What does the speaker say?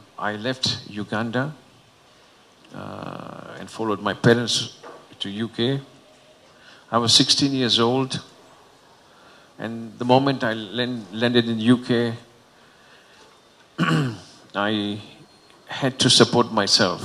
I left Uganda uh, and followed my parents to UK. I was 16 years old and the moment I landed in UK, I had to support myself.